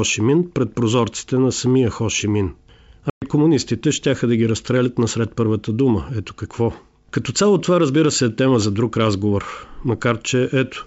Хошимин пред прозорците на самия Хошимин? Ами комунистите щяха да ги разстрелят насред първата дума. Ето какво. Като цяло това разбира се е тема за друг разговор. Макар че, ето,